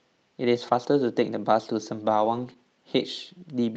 it is faster to take the bus to Sembawang H D